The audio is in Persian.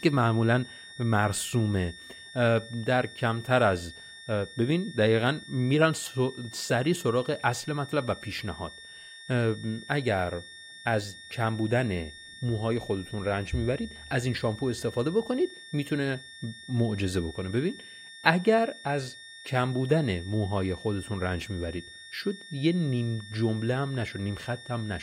که معمولا مرسومه در کمتر از ببین دقیقا میرن سری سراغ اصل مطلب و پیشنهاد اگر از کم بودن موهای خودتون رنج میبرید از این شامپو استفاده بکنید میتونه معجزه بکنه ببین اگر از کم بودن موهای خودتون رنج میبرید شد یه نیم جمله هم نشد نیم خط هم